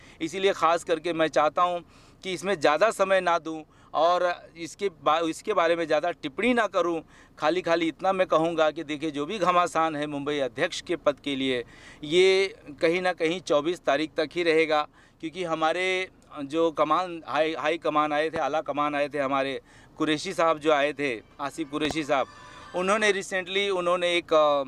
इसीलिए ख़ास करके मैं चाहता हूँ कि इसमें ज़्यादा समय ना दूँ और इसके बा, इसके बारे में ज़्यादा टिप्पणी ना करूं खाली खाली इतना मैं कहूंगा कि देखिए जो भी घमासान है मुंबई अध्यक्ष के पद के लिए ये कहीं ना कहीं 24 तारीख तक ही रहेगा क्योंकि हमारे जो कमान हाई हाई कमान आए थे आला कमान आए थे हमारे कुरेशी साहब जो आए थे आसिफ कुरेशी साहब उन्होंने रिसेंटली उन्होंने एक